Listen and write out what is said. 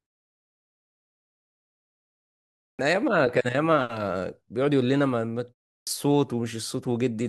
كان ايامها كان ايامها بيقعد يقول لنا ما ما- الصوت ومش الصوت وجدي